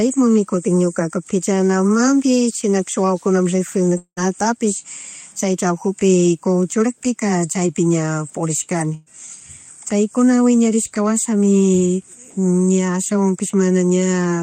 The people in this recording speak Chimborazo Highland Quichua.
chaymunmi kutin ñukaka pichanamanpish shinapish wawakunata refrigeriokunatapish chay trabajupi churakpika chaypi ña purishkani, chaykuna wiñarishka washami ña ashawanpish mana ña